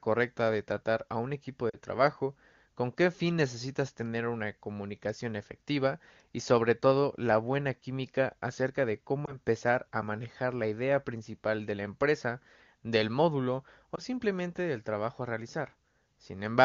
correcta de tratar a un equipo de trabajo, con qué fin necesitas tener una comunicación efectiva y sobre todo la buena química acerca de cómo empezar a manejar la idea principal de la empresa, del módulo o simplemente del trabajo a realizar. Sin